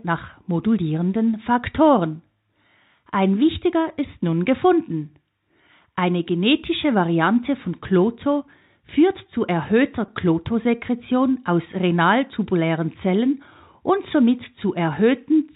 nach modulierenden Faktoren. Ein wichtiger ist nun gefunden. Eine genetische Variante von Kloto führt zu erhöhter Klotosekretion aus renaltubulären Zellen und somit zu erhöhten